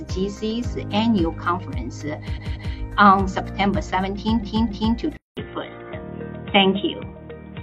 NSGC's annual conference on September 17 to 21st. Thank you.